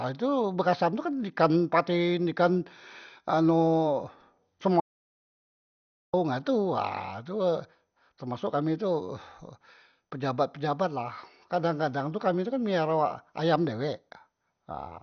ha itu bekasam kan ikan paten, ikan anu sema, baong ha tu ha tu temasok kami tu pejabat- pejabat la, kadang- kadang tu kami tu kan miaro ayam dewek ha